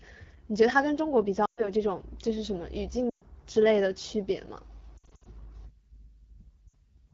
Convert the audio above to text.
你觉得它跟中国比较这种就是什么语境之类的区别吗？